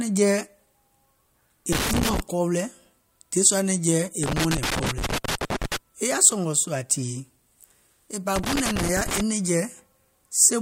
è kpuumȧŋ kɔɔ wilɛ̀, diè sua e nɛ̀ŋjeɛ̀ è mɔɔnɛ̀ŋ kɔɔ wilɛ̀, è yaà sɔ̀ngɔ̀ sùȧ tìyèi, e bȧ guùŋ nɛ nȧŋ yaȧ e nɛ̀ŋjiɛ̀ sèè